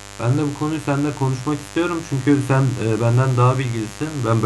ben de bu konuyu seninle konuşmak istiyorum çünkü sen e, benden daha bilgilisin. Ben